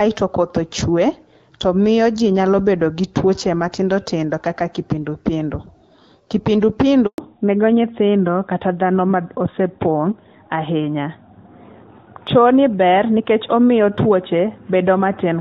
aeto koth ochwe, to miyo ji nyalo bedo gi twoche matindo tindo kaka kipindupindu. Kipindupindu nego nyithindo kata dhano ma osepong ahinya. Choo ni ber nikech omiyo twoche bedo matin